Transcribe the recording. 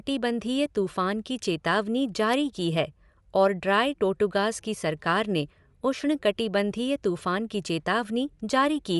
उष्णकटिबंधीय तूफान की चेतावनी जारी की है और ड्राई टोर्टुगास की सरकार ने उष्णकटिबंधीय तूफान की चेतावनी जारी की